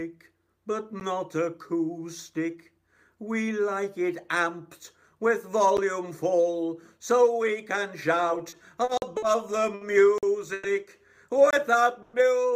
but not acoustic. We like it amped with volume full, so we can shout above the music. Without